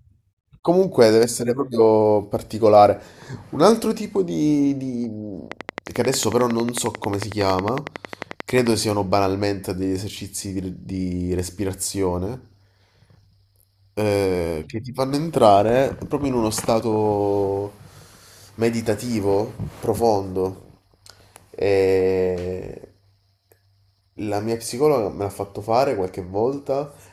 Comunque deve essere proprio particolare. Un altro tipo di, di- che adesso però non so come si chiama, credo siano banalmente degli esercizi di, di respirazione, eh, che ti fanno entrare proprio in uno stato meditativo profondo. E la mia psicologa me l'ha fatto fare qualche volta,